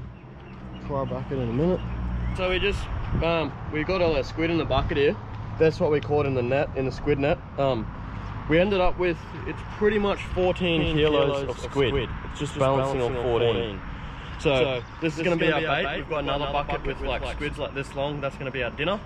fly bucket in a minute. So we just, um, we got all our squid in the bucket here. That's what we caught in the net, in the squid net. Um, we ended up with, it's pretty much 14 kilos of squid. It's just balancing on 14. So this is gonna be our bait. We've got another bucket with like squids like this long. That's gonna be our dinner,